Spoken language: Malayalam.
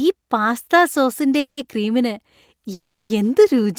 ഈ പാസ്ത സോസിന്‍റെ ക്രീമിന് എന്ത് രുചി